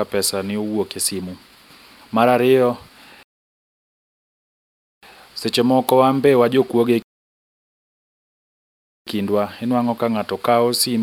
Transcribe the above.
ka pesa ni owuok e simu. Marariyo, seche moko wambe wajokwoge e kindwa, inuang'o ka ng'ato kawa simo